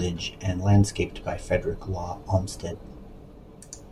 Coolidge and landscaped by Frederick Law Olmsted.